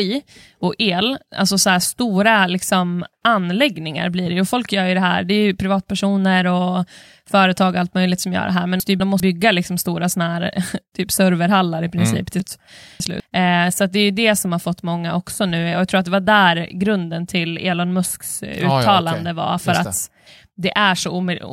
och el. Alltså så här stora liksom, anläggningar blir det. Och folk gör ju det här, det är ju privatpersoner och företag och allt möjligt som gör det här, men de måste ju bygga liksom, stora såna här, typ serverhallar i mm. princip mm. till slut. Eh, så det är ju det som har fått många också nu. Och jag tror att det var där grunden till Elon Musks uttalande ah, ja, okay. var, för det. att det är så